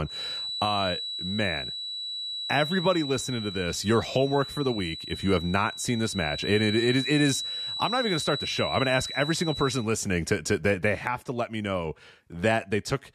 Uh, man, everybody listening to this, your homework for the week, if you have not seen this match, and it, it is, it is, I'm not even going to start the show. I'm going to ask every single person listening to, to they, they, have to let me know that they took